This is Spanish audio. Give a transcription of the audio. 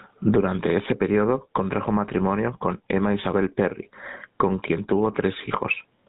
Durante ese periodo contrajo matrimonio con Emma Isabel Perry con quien tuvo tres hijos.